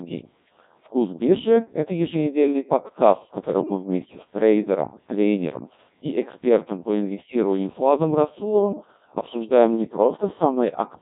Тавгей. «Вкус биржи» — это еженедельный подкаст, в котором мы вместе с трейдером, тренером и экспертом по инвестированию Фуадом Расуловым обсуждаем не просто самые